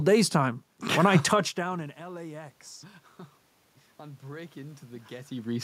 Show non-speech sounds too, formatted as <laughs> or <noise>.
days' time, when I <laughs> touch down in LAX. <laughs> <laughs> and break into the Getty